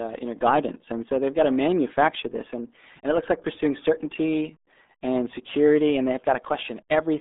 uh, inner guidance, and so they've got to manufacture this, and and it looks like pursuing certainty and security, and they've got to question